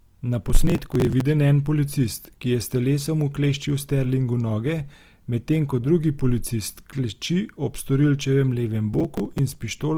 Na posnetku je viden en policist, ki je s telesom ukleščil Sterlingu noge, medtem ko drugi policist kleči ob storilčevem levem boku in s pištolo